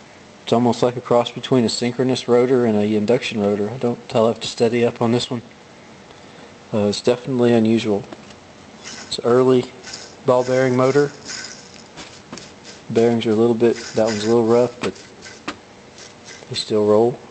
It's almost like a cross between a synchronous rotor and a induction rotor. I don't. I'll have to study up on this one. Uh, it's definitely unusual. It's early ball bearing motor. Bearings are a little bit, that one's a little rough, but they still roll.